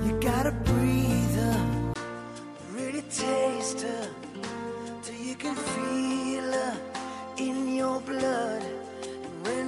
You gotta breathe her, really taste her till you can feel her in your blood. And when